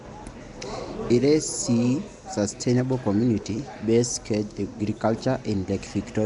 ire C aaa Sustainable Community-Based Cage Aquaculture in Lake Victoria,